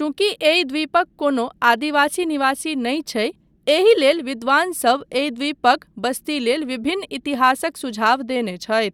चूँकि एहि द्वीपक कोनो आदिवासी निवासी नहि छै, एहि लेल विद्वानसब एहि द्वीपक बस्ती लेल विभिन्न इतिहासक सुझाव देने छथि।